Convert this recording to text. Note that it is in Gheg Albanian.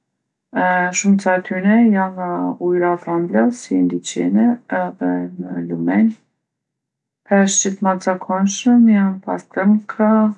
Shumica e tyne janë në ujra t'ëmbla, si n'liqene edhe në lumenj. Peshqit ma t'zakonshëm janë pastërmka,